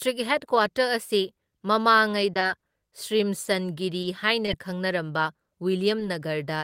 headquarters ꯑꯁꯤ ꯃꯃꯥꯉꯩꯗ ꯁ꯭ꯔꯤꯝꯁꯟꯒꯤꯔꯤ ꯍꯥꯏꯅ ꯈꯪꯅꯔꯝꯕ ꯋꯤꯜꯂ꯭ꯌꯝꯅꯥꯒꯔꯗ